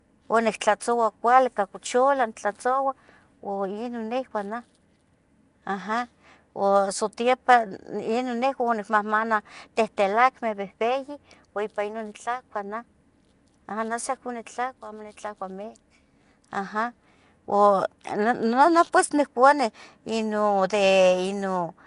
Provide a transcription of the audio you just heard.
uan nictlatzoua cuali ica cuchalah, nictlatzouah cuali, Inon nicuah naj aja. Satiepan neh nicmanah tihtilacmeh vehveyin ipan Inon nictlacua nah o aja ne san ohcon nitlacua amo nitlacua mic aja. Bueno pues de ino